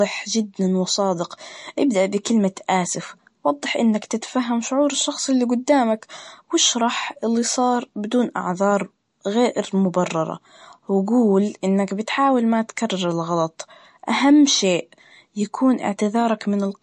جداً وصادق, ابدأ بكلمة آسف, وضح إنك تتفهم شعور الشخص اللي قدامك, واشرح اللي صار بدون أعذار غير مبررة, وقول إنك بتحاول ما تكرر الغلط, أههم شئ, يكون إعتذارك من